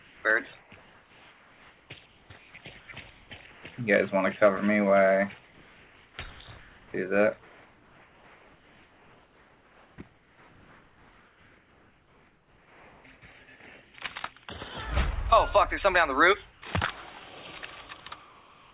Birds. You guys want to cover me while I do that? Oh fuck, there's somebody on the roof.